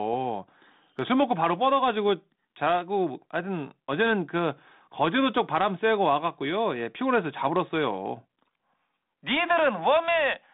그 술 먹고 바로 뻗어가지고 자고 하여튼 어제는 그 거제도 쪽 바람 쐬고 와갖고요. 예 피곤해서 잡불었어요 니들은 웜에